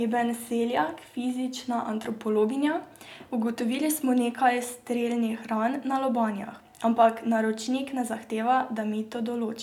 Leben Seljak, fizična antropologinja: 'Ugotovili smo nekaj strelnih ran na lobanjah, ampak naročnik ne zahteva, da mi to določimo'.